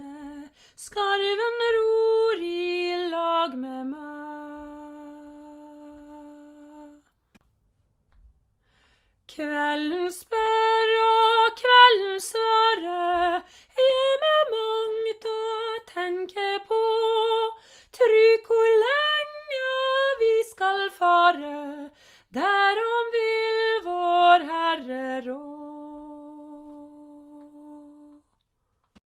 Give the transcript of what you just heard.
været. Skarven ror i lag med meg. Kvelden spør skal fare, derom vil vår Herre rå.